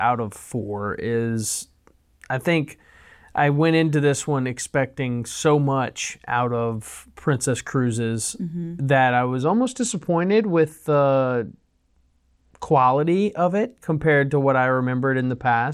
out of four is, I think. I went into this one expecting so much out of Princess Cruises mm-hmm. that I was almost disappointed with the quality of it compared to what I remembered in the past